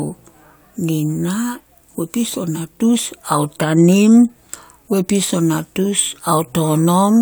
nina, huepis o natus ao tanim, huepis o natus ao tonom,